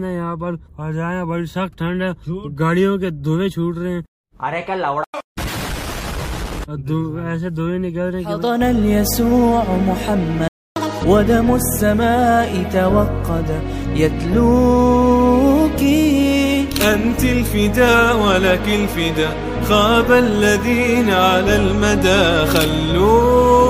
ہے یہاں پر اور جائیں بڑی سخت ٹھنڈ ہے گاڑیوں کے دھویں چھوٹ رہے ہیں ارے کل حضن اليسوع محمدا ودم السماء توقد يتلوك أنت الفداء ولك الفداء خاب الذين على المدى خلوك